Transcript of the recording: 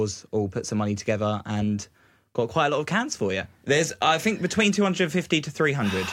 stores all put some money together and got quite a lot of cans for you. There's, I think, between 250 to 300.